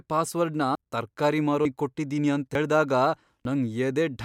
ಪಾಸ್ವರ್ಡ್ನ ತರ್ಕಾರಿ ಮಾರೋನಿಗ್ ಕೊಟ್ಟಿದೀನಿ ಅಂತ್ ಹೇಳ್ದಾಗ ನಂಗ್ ಎದೆ